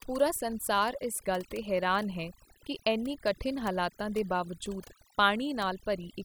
ਪੂਰਾ ਸੰਸਾਰ ਇਸ ਗੱਲ ਤੇ ਹੈਰਾਨ ਹੈ ਕੀ ਐਨੇ ਕਠਿਨ ਹਾਲਾਤ ਦੇ ਬਾਵਜੂਦ ਪਾਣੀ ਨਾਲ ਭਰੀ ਇੱਕ